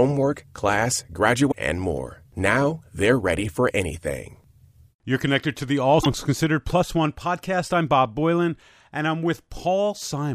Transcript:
homework, class, graduation, and more. Now they're ready for anything. You're connected to the All Songs Considered Plus One podcast. I'm Bob Boilen, and I'm with Paul Simon,